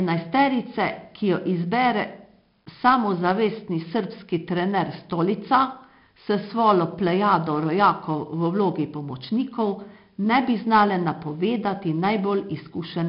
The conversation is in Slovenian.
enajsterice, ki jo izbere samozavestni srbski trener Stolica s svojo plejado rojakov v vlogi pomočnikov, ne bi znale napovedati najbolj izkušene